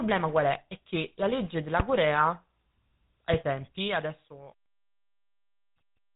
problema qual è? È che la legge della Corea ai tempi, adesso ha cambiato